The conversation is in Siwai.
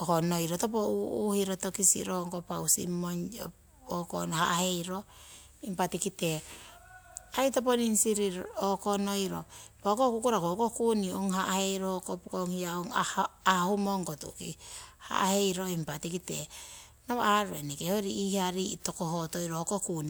noiro topo. uuhiro tokisiro ho pausingmong yii ha'heiro impa tikite aii toponing siriro aii noiro impa hokoh kukuraku hoko kuni ha'heiro, pokong hiyangung ha'hungmoko tu'ki ha'heiro impa. tikite nawa' haruro hoyori iihaa rii' tokohotoiro ho koto rii'